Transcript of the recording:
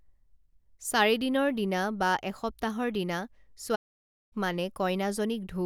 চাৰিদিনৰ দিনা বা এসপ্তাহৰ দিনা মানে কইনাজনীক